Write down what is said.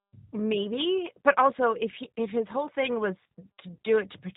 Maybe, but also if he if his whole thing was to do it to